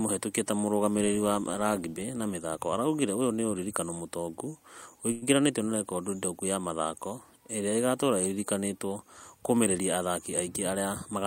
mũhĩtũkie ta mũrutani wa rugby na mĩthako araugire ũyũ nĩ ũririkana mũtongu ũingĩranĩtio na rekodi ndongu ya mathomk ĩrĩ ĩgatũra ĩririkanĩtwo kũmereria athaki aingĩ arĩa